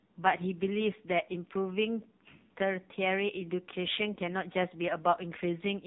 but he believes that improving tertiary education cannot just be about increasing